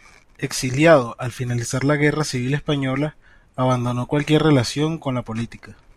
Exiliado al finalizar la Guerra Civil Española, abandonó cualquier relación con la política.